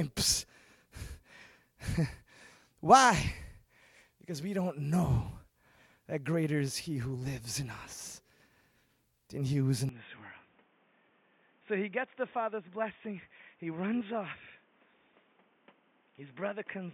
wimps. Why? Because we don't know that greater is he who lives in us than he who is in this world. So he gets the father's blessing, he runs off. His brother comes